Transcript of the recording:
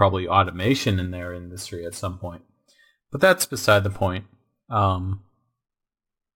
probably automation in their industry at some point, but that's beside the point. Um,